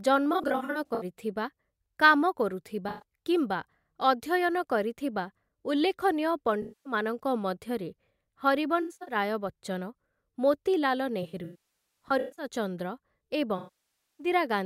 ଜନ୍ମ ଗ୍ରହଣ କରିଥିବା, କାମ କରୁଥିବା କିମ୍ବା ଅଧ୍ୟୟନ କରିଥିବା ଉଲ୍ଲେଖନୀୟ ପଣ୍ଡିତମାନଙ୍କ ମଧ୍ୟରେ ହରିବଂଶ ରାୟ ବଚ୍ଚନ, ମୋତିଲାଲ ନେହେରୁ, ହରିଶ ଚନ୍ଦ୍ର ଏବଂ ଇନ୍ଦିରା